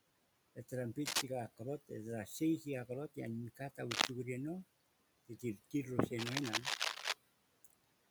Et git sim isina nan.